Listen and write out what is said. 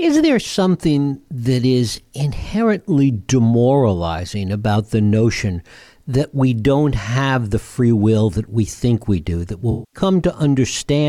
Is there something that is inherently demoralizing about the notion that we don't have the free will that we think we do. That when come to understand